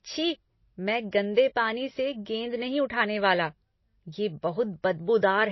छी, मैं गंदे पानी से गेंद नहीं उठाने वाला। ये बहुत बदबूदार